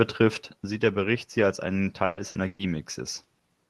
anbetrifft, sieht der Bericht sie als einen Teil des Energiemixes.